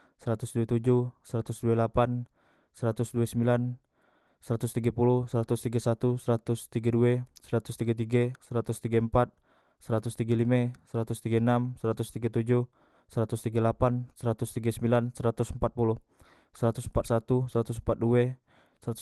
seratos due tojo seratos due lapan seratos due sembilan seratos tige olo seratos tige satu seratos tige due seratos tige tige seratos tige empat seratos tige lime seratos tige enam seratos tige tojo seratos tige lapan seratos tige sembilan seratos empat polo seratos pat satu seratos pat due seratos